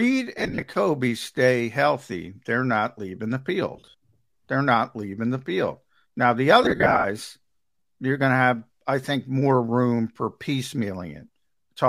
Reed and Nakobe stay healthy, they're not leaving the field. They're not leaving the field. Now the other guys, you're going to have, I think, more room for piecemealing it.